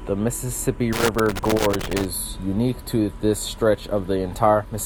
The Mississippi River Gorge is unique to this stretch of the entire